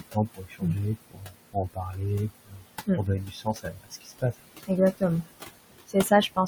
temps pour échanger, mm. pour, euh, pour, en parler, pour, euh, mm. pour donner du sens à, ce qui se passe. Exactement. C'est ça, je pense,